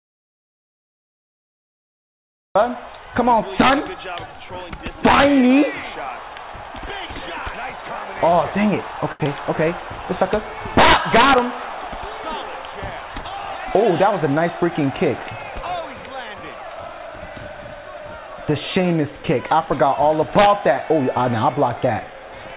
son. Come on, son. Find me. Oh, dang it. Okay, okay. The sucker. Got him. Oh, that was a nice freaking kick. The Sheamus kick. I forgot all about that. Oh, yeah, now I blocked that.